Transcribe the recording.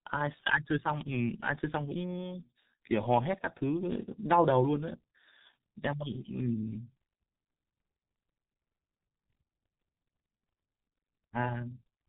ai ai chơi xong ừ, ai chơi xong cũng kiểu hò hét các thứ đau đầu luôn đấy em ừ, à